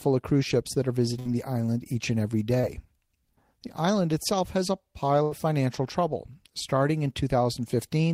of cruise ships that are visiting the island each and every day. The island itself has a pile of financial trouble. Starting in 2015,